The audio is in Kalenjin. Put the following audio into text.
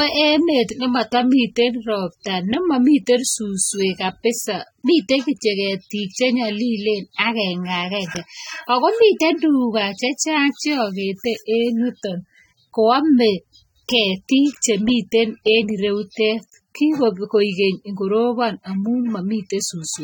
emet nematamiten robta nemamitenbsuswek kabisa miten kityo ketik chenyalilen agengeagenge akomiten tuga chechang cheagete en yuton Kwame ketik Chemiten en ireutet kikoik geny koroban amun mamiten suswek